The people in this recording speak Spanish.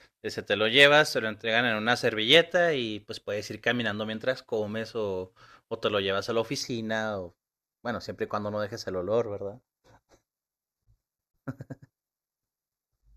eh, se te lo llevas, te lo entregan en una servilleta y pues puedes ir caminando mientras comes o, o te lo llevas a la oficina o bueno, siempre y cuando no dejes el olor, ¿verdad?